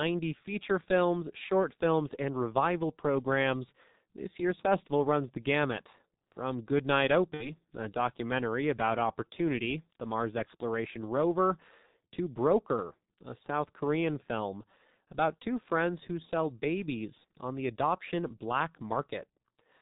90 feature films, short films, and revival programs, this year's festival runs the gamut. From Good Night Oppy, a documentary about opportunity, the Mars exploration rover, to Broker, a South Korean film about two friends who sell babies on the adoption black market.